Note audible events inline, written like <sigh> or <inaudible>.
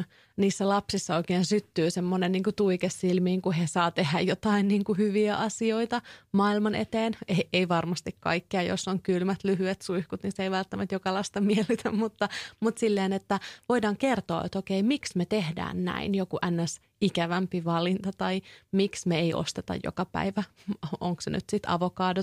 niissä lapsissa oikein syttyy semmoinen niin kuin tuike silmiin, kun he saa tehdä jotain niin kuin hyviä asioita maailman eteen. Ei, ei varmasti kaikkea, jos on kylmät, lyhyet suihkut, niin se ei välttämättä joka lasta <laughs> miellytä, mutta, mutta silleen, että voidaan kertoa, että okei, miksi me tehdään näin, joku ns ikävämpi valinta tai miksi me ei osteta joka päivä, <laughs> onko se nyt sitten avokaado